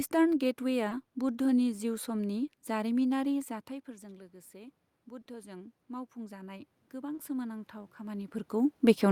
eastern गेटवेआ बुद्धनि जिउ समनि जारिमिनारि जाथायफोरजों लोगोसे बुद्धजों मावफुंजानाय गोबां सोमोनांथाव खामानिफोरखौ बेखेवना